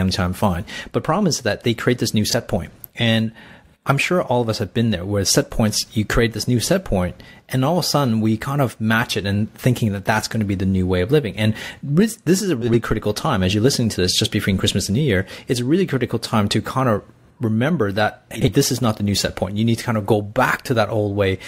time, fine. But problem is that they create this new set point, and I'm sure all of us have been there where set points you create this new set point, and all of a sudden we kind of match it and thinking that that's going to be the new way of living. And this is a really critical time as you're listening to this, just between Christmas and New Year. It's a really critical time to kind of remember that hey this is not the new set point you need to kind of go back to that old way